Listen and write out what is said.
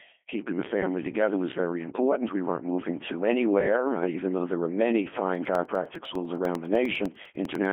Keeping the family together was very important. We weren't moving to anywhere, uh, even though there were many fine chiropractic schools around the nation,